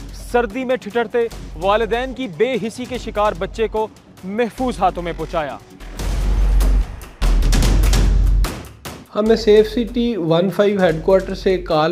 सर्दी में ठिठरते वालदेन की बेहिसी के शिकार बच्चे को महफूज हाथों में पहुँचाया हमें safe city one five headquarter से कॉल